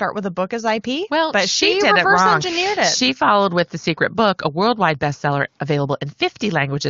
start with a book as IP. Well, but she, she did reverse it wrong. engineered it. She followed with The Secret Book, a worldwide bestseller available in 50 languages